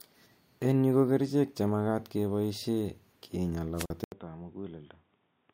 En yu ko kercheek chemagat keboishe kinya labateet ap muguleldo.